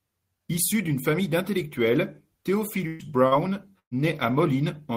Issu d'une famille d'intellectuels, Theophilus Brown naît à Moline, en